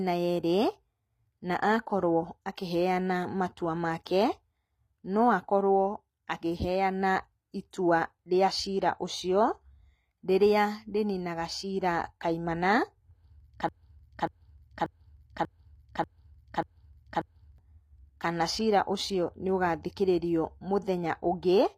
yerĩ na akorwo akĩheana matua make, no akorwo akĩheana itua rĩa ciira ũcio rĩrĩa rĩninaga ciira kaimana. Kana kana cira ũcio nĩ ũgathikĩrĩrio mũthenya ũngĩ.